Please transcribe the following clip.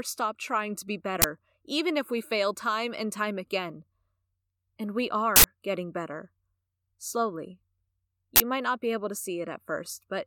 stop trying to be better, even if we fail time and time again. And we are getting better. Slowly. You might not be able to see it at first, but